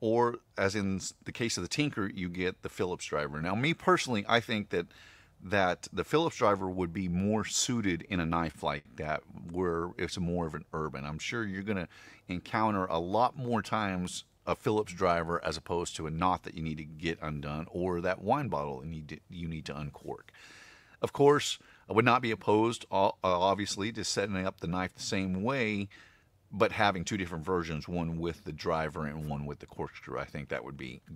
or as in the case of the Tinker, you get the Phillips driver. Now, me personally, I think that that the Phillips driver would be more suited in a knife like that, where it's more of an urban. I'm sure you're going to encounter a lot more times a Phillips driver as opposed to a knot that you need to get undone or that wine bottle you need to, you need to uncork. Of course, I would not be opposed, obviously, to setting up the knife the same way but having two different versions, one with the driver and one with the corkscrew, I think that would be